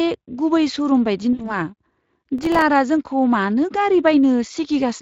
गुबै श'रुम बायदि नुआ। डिलारआ जोंखौ मानो गारि बायनो सिगिगासिनो